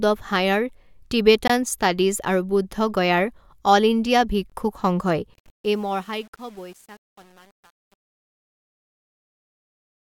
of higher Tibetan studies আৰু বুদ্ধগয়াৰ all India ভিক্ষুক সংঘই এই মহাৰ্ঘ্য বৈশাখ সন্মান প্ৰাপ্তিৰ বাবে মই বহুত বহুত অভিনন্দন